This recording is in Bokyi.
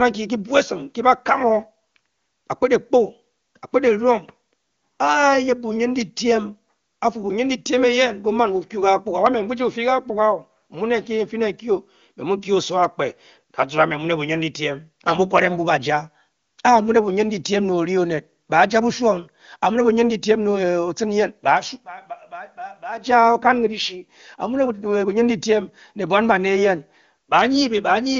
a'kyi kyi-bwa esime kyi ba. kam-o a'kpet ekpu a'kpet e-juom. aá yip bundindyme a'fu bundindyme eyen bu'man bu'ku'ke-akpuga wa'me nbū ji bu'fi ke. akpuge-o mu' ne kyi n'fi ne kyi-o me mu kǵe osowo a-kpéé. a'mu ne' bunindidyme ne ori-onet ba'-shwan. a'mu. ne bunindidyme e o-cin yen ba'jē o'kan ke' di shee. ne bwan bāā eyen baa nyi bii-ben